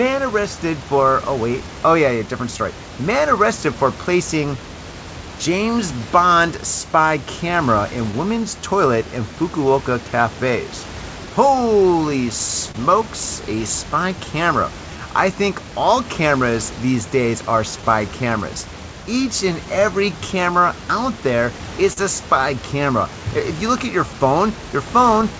Man arrested for, oh, wait. Oh, yeah, yeah, different story. Man arrested for placing James Bond spy camera in women's toilet in Fukuoka cafes. Holy smokes, a spy camera. I think all cameras these days are spy cameras each and every camera out there is a spy camera. If you look at your phone, your phone,